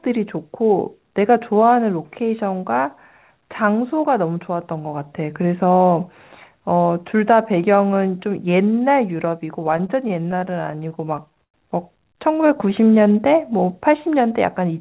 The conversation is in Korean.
좋고 내가 좋아하는 로케이션과 장소가 너무 좋았던 것 같아. 그래서, 어, 둘 다 배경은 좀 옛날 유럽이고 완전 옛날은 아니고 막, 뭐 1990년대? 뭐 80년대 약간